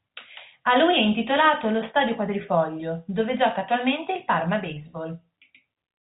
A lui è intitolato lo stadio Quadrifoglio dove gioca attualmente il Parma Baseball.